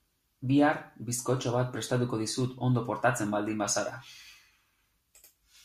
Bihar bizkotxo bat prestatuko dizut ondo portatzen baldin bazara.